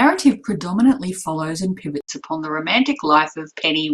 narrative predominantly follows and pivots upon the romantic life of Penny